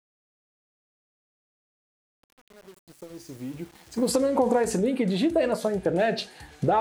Vem Correr Comigo, a gente colocou o link aqui na descrição desse vídeo. Se você não encontrar esse link, digita aí na sua internet